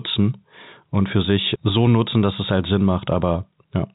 nutzen und für sich so nutzen, dass es halt Sinn macht, aber ja,